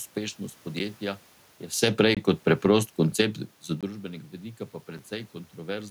Uspešnost podjetja je vse prej kot preprost koncept, z družbenega vidika pa precej kontroverzno